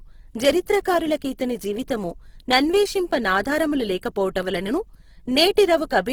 జరిత్రకారుల కీతని జీవితము నన్వేషింప నాధారములు లేకపోవుటవలనను నేటివఱ